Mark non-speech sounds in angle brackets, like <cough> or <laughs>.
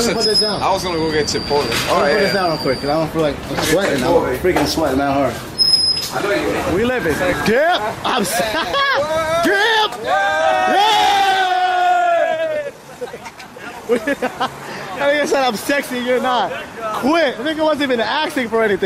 me put this down. I was gonna go get Chipotle. All right, put yeah. this down real quick, cause I don't feel like I'm sweating. I'm freaking sweating that hard. I know you. We living. Dip. Dip. I'm. <laughs> Dip. Yeah. <laughs> I said I'm sexy and you're not. Quit. I think it wasn't even asking for anything.